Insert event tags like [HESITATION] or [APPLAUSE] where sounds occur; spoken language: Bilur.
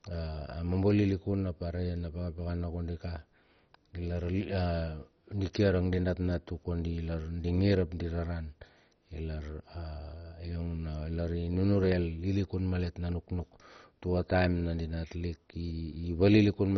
a [HESITATION] mombo lilikun ap are na pakapakana kondika lar [HESITATION] nikiar ang di nat nat tuk kondi [HESITATION] di ngir ap di reran. I lar [HESITATION] yong na lar i nunure el lilikun malet na nuknuk, tua taem ang di natlik [HESITATION] i valilikun